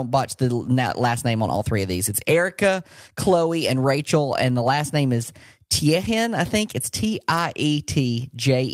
don't botch the last name on all three of these. It's Erica, Chloe, and Rachel, and the last name is Tiehen. I think it's T I E T J